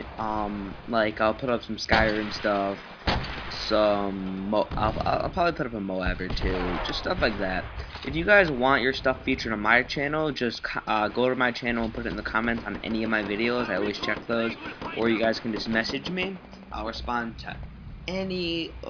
Um, like I'll put up some Skyrim stuff, some, I'll, I'll, probably put up a Moab or two, just stuff like that. If you guys want your stuff featured on my channel, just uh, go to my channel and put it in the comments on any of my videos. I always check those, or you guys can just message me. I'll respond to any